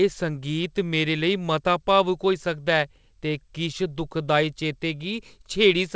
एह् संगीत मेरे लेई मता भावुक होई सकदा ऐ ते किश दुखदाई चेतें गी छेड़ी